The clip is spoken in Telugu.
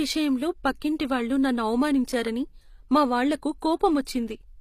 విషయంలో పక్కింటి వాళ్ళు నన్ను అవమానించారని మా వాళ్ళకు కోపమొచ్చింది.